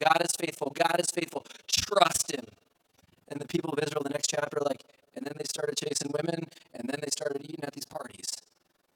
God is faithful, God is faithful. Trust him. And the people of Israel, the next chapter, are like, and then they started chasing women, and then they started eating at these parties.